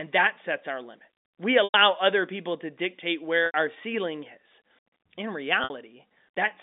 and that sets our limit. We allow other people to dictate where our ceiling is. In reality, that